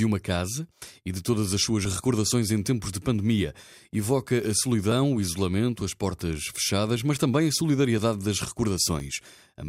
uma casa e de todas as suas recordações em tempos de pandemia. Evoca a solidão, o isolamento, as portas fechadas, mas também a solidariedade das recordações. A